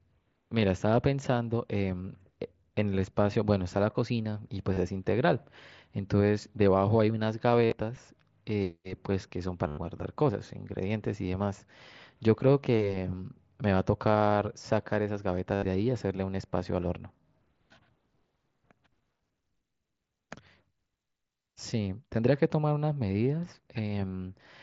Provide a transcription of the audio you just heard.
mira, estaba pensando em, en el espacio, bueno, está la cocina y pues es integral. Entonces, debajo hay unas gavetas, eh, eh, pues que son para guardar cosas, ingredientes y demás. Yo creo que mm, me va a tocar sacar esas gavetas de ahí y hacerle un espacio al horno. Sí, tendría que tomar unas medidas, em,